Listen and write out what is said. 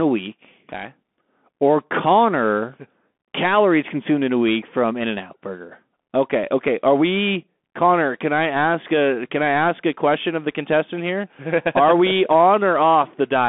a week. Okay. Or Connor calories consumed in a week from In and Out Burger. Okay. Okay. Are we? Connor, can I ask a can I ask a question of the contestant here? Are we on or off the diet